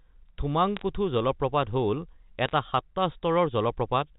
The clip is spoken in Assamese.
থোম্মাংকুথু জলপ্ৰপাত হ'ল এটা সাতটা স্তৰৰ জলপ্ৰপাত,